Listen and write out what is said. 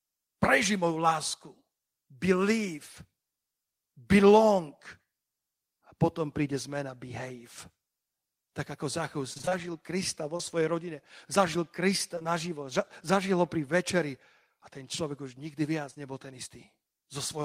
Preži moju lásku. Believe belong. A potom príde zmena behave. Tak ako Zachus zažil Krista vo svojej rodine, zažil Krista naživo, zažil ho pri večeri a ten človek už nikdy viac nebol ten istý. Zo svojho